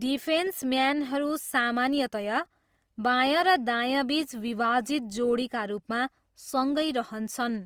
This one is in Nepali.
डिफेन्सम्यानहरू सामान्यतया बाँया र दायाँबिच विभाजित जोडीका रूपमा सँगै रहन्छन्।